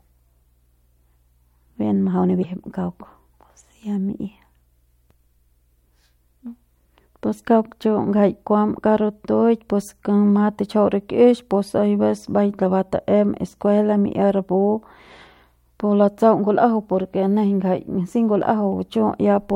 bien majau nibijim kauk. pus kauk chu' ngjai kuam kauk ratuik pus kama tichjau rikjix pus aives mbaiñ labam taem escuela mi'ia rapu pus latsau ngul'ajau por ke nejeiñ ngjai si ngul'ajau chu' ya